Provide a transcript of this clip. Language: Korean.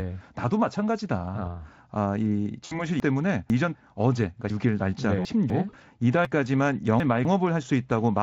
네. 나도 마찬가지다. 아. 아. 이 집무실 이전 때문에 어제 그러니까 16일 날짜로 네. 이달 말까지만 영업을 할 수 있다고